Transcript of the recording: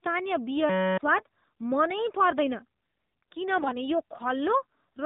स्थानीय बियरको स्वाद मनै पर्दैन किनभने यो खल्लो